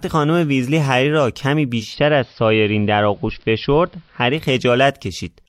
خانم ویزلی هری را کمی بیشتر از سایرین در آغوش فشرد هری خجالت کشید